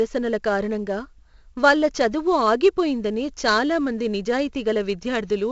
నిరసనల కారణంగా వాళ్ళ చదువు ఆగిపోయిందని చాలా మంది నిజాయితీగల విద్యార్థులు